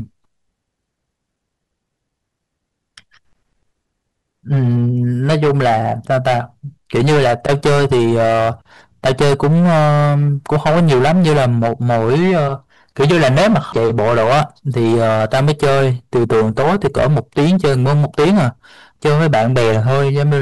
Ừm, nói chung là tao ta kiểu như là tao chơi thì ờ, tao chơi cũng ờ, cũng không có nhiều lắm như là một mỗi ờ, kiểu như là nếu mà không chạy bộ đồ á thì ờ, tao mới chơi từ thường tối thì cỡ một tiếng chơi mỗi một tiếng à chơi với bạn bè là thôi giống như